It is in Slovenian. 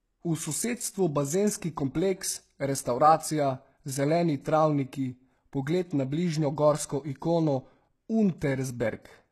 V sosedstvu bazenski kompleks, restavracija, zeleni travniki, pogled na bližnjo gorsko ikono Untersberg.